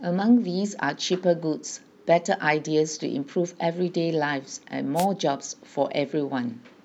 among these are cheaper goods better ideas to improve everyday lives and more jobs for everyone